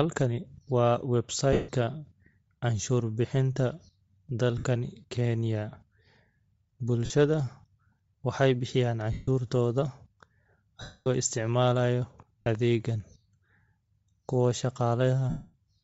Halkani waa website ka canshuur bixinta dalkan Kenya. Bulshada waxay bixiyaan canshuurtoda isticmaalayo adeegan, kuwa shakale aha